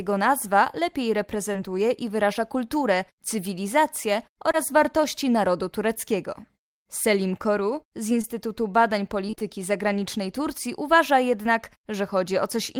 nazwa lepiej reprezentuje i wyraża kulturę, cywilizację oraz wartości narodu tureckiego. Selim Koru z Instytutu Badań Polityki Zagranicznej Turcji uważa jednak, że chodzi o coś